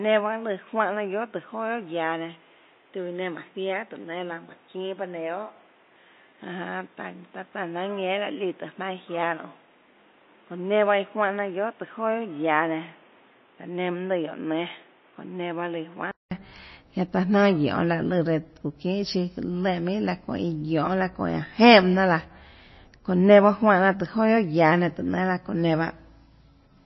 nenã bahâ lùã juánhã jnanà tùhå joà guiohà guiaå nenã taã nenã jmánhå ziaã guiohà tùhå nénâ laã mánhå çínâbaâ nenã guiohà janå jánâ taã taã jnanhà ñenân láhã líã tùhå jmaønâ iâ jiáâ nionê çounã nenã bahâ lù juánhã jnanà tùhå joà guiohà guiaå nenãlaã nenã mønâ lùã guióå nénâ çounã nenã bahâ lùã juánhàjnanà guiaâ taã jnanà guionê láhå lùã reã çuuã çinhàsiâlénhã minhà laå çónhå iã guionê laã çónhã iã jenè baâ jnanà laã çounã nenã bahâ juánhã jnanà tùhå joà guiohà guiaå tùhå nénâ laã çounã nenã bahâ